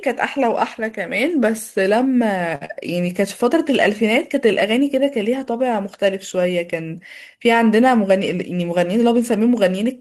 كانت أحلى وأحلى كمان بس لما يعني كانت في فترة الألفينات كانت الأغاني كده كان ليها طابع مختلف شوية كان في عندنا مغني يعني مغنيين اللي هو بنسميهم مغنيين